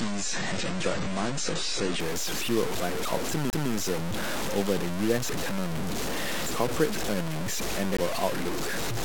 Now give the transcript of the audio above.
equities have enjoyed months of surges fuelled by optimism over the U S economy corporate earnings and the global outlook